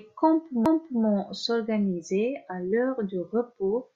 campements s’organisaient, à l’heure du repos,